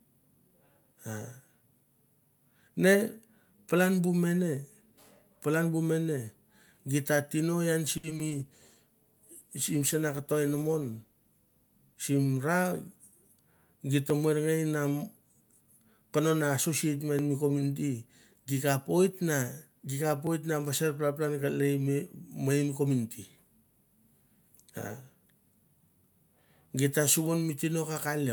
ne palan bu mene gita tino can simi sim sim sana kotoenamo sim ragita morngai keno associate me ngan ni community gi kapoit na gi kapoit na baser pala palan kelei mei mi community. Git ta suvon mi tino ka ka